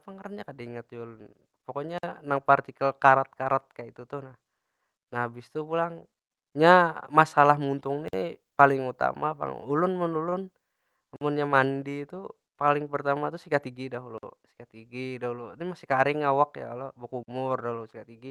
Napang ngarannya kada ingat jua ulun. Pokoknya nang partikel karat- karat kaytu tu nah. Nah habis tu pulang, nya masalah muntung nipaling utama pang. Ulun, mun ulun munnya mandi tu paling pertama tu sikat gigi dahulu. Sikat gigi dahulu, kan masih karing awak ya kalo? Bekumur dahulu, sikat gigi.